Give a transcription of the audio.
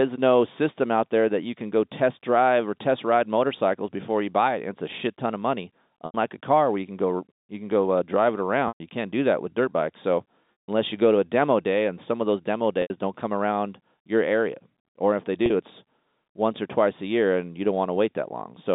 is no system out there that you can go test drive or test ride motorcycles before you buy it. And it's a shit ton of money, unlike a car where you can go you can go uh, drive it around. You can't do that with dirt bikes. So unless you go to a demo day, and some of those demo days don't come around your area, or if they do, it's once or twice a year, and you don't want to wait that long. So